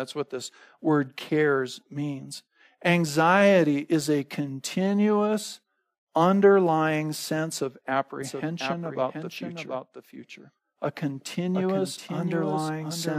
That's what this word cares means. Anxiety is a continuous underlying sense of apprehension about the future. A continuous underlying sense